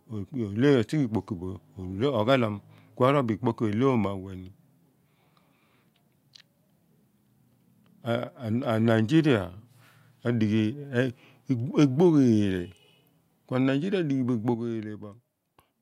oleh, osighe ikoki pho oghelan kue ri obooh ikpoki pho llo onwagh wea a nigeria adighi egboogh eeleh kuiduo pho a nigeria adighi bo egboogh eelah pho